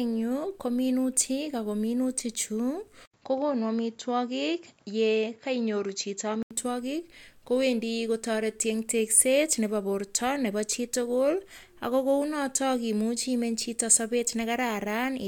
eng yu, ko minutik ako minutik chu kokonu amitwagik. Ye kaiyoru chito amitwagik kowendi kotareti tekset nebo borta nebo chitugul, ako kou notak imuche imeny chita sabet nekararan